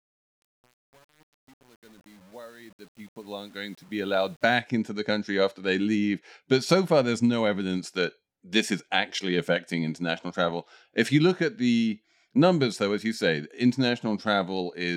moment that we're worried that people are going to be worried that people aren't going to be allowed back into the country after they leave but so far there's no evidence that this is actually affecting international travel if you look at the numbers though as you say international travel